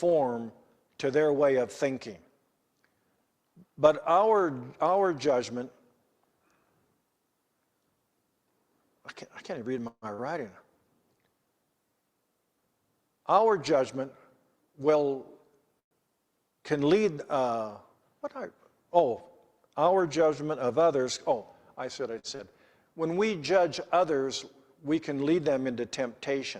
conform to their way of thinking. But our, our judgment, I can't, I can't read my writing our judgment will can lead uh, what are oh our judgment of others oh i said i said when we judge others we can lead them into temptation